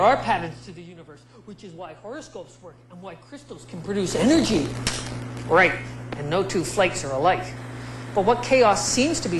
are patterns to the universe, which is why horoscopes work and why crystals can produce energy. Right, and no two flakes are alike. But what chaos seems to be